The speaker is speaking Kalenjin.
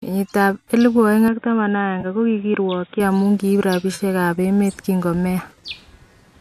Kenyit ab 2011 kokirwokyi amun kiib rapishek kap emet kinko Meya.